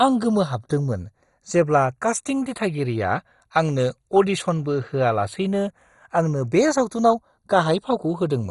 आं गोमोहाबदोंमोन जेब्ला कास्टिं दिथागिरिया आंनो अ'डिशनबो होआलासैनो आंनो बे सावथुनाव गाहाय फावखौ होदोंमोन!